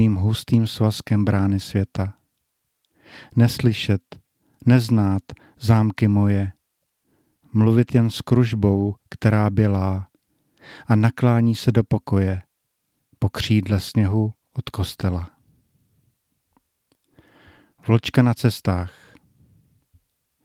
hustým svazkem brány světa. Neslyšet, neznát zámky moje, mluvit jen s kružbou, která byla. a naklání se do pokoje, po křídle sněhu od kostela. Vločka na cestách